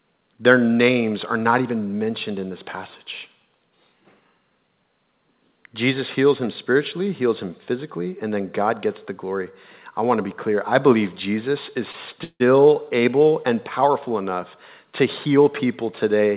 Their names are not even mentioned in this passage. Jesus heals him spiritually, heals him physically, and then God gets the glory. I want to be clear. I believe Jesus is still able and powerful enough to heal people today